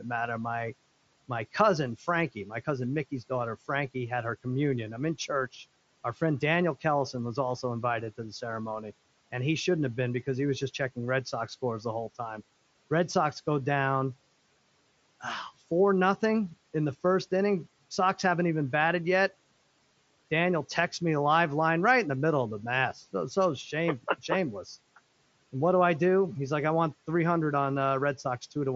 matter. My my cousin Frankie, my cousin Mickey's daughter Frankie, had her communion. I'm in church. Our friend Daniel Kellison was also invited to the ceremony, and he shouldn't have been because he was just checking Red Sox scores the whole time. Red Sox go down ah, four nothing in the first inning. Sox haven't even batted yet. Daniel texts me a live line right in the middle of the mass. So, so shame, shameless. And what do I do? He's like, I want 300 on uh, Red Sox two to